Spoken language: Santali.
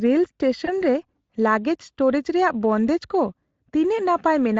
ᱨᱮᱹᱞ ᱥᱴᱮᱥᱚᱱ ᱨᱮ ᱞᱚᱜᱮᱡ ᱥᱴᱳᱨᱮᱡ ᱨᱮᱭᱟᱜ ᱵᱚᱱᱫᱮᱡ ᱠᱚ ᱛᱤᱱᱟᱹᱜ ᱱᱟᱯᱟᱭ ᱢᱮᱱᱟᱜᱼᱟ?